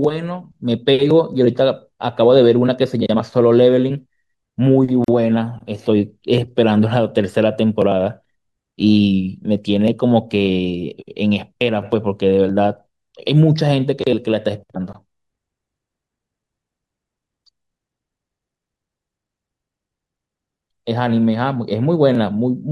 bueno, me pego y ahorita acabo de ver una que se llama Solo Leveling, muy buena, estoy esperando la tercera temporada y me tiene como que en espera, pues porque de verdad hay mucha gente que, que la está esperando. Es anime, ah, muy- es muy buena, muy,